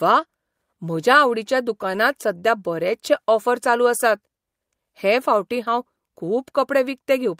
व्वा! म्हज्या आवडीच्या दुकानांत सद्या बरेचशे ऑफर चालू आसात. हे फावटी हांव खूब कपडे विकते घेवपाचो